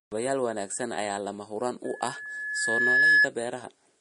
Kaabayaal wanaagsan ayaa lama huraan u ah soo noolaynta beeraha.